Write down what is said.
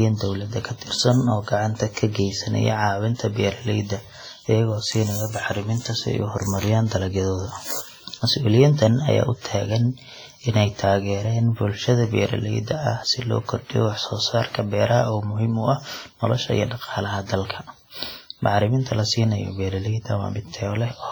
dowladda ka tirsan oo gacanta ka geysanaya caawinta beeraleyda iyagoo siinaya bacriminta si ay u horumariyaan dalagyadooda. Mas’uuliyiintan ayaa u taagan inay taageeraan bulshada beeraleyda ah si loo kordhiyo wax soo saarka beeraha oo muhiim u ah nolosha iyo dhaqaalaha dalka. Bacriminta la siinayo beeraleydu waa mid tayo leh oo